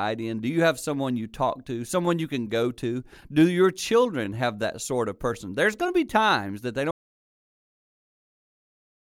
in? Do you have someone you talk to? Someone you can go to? Do your children have that sort of person? There's going to be times that they don't make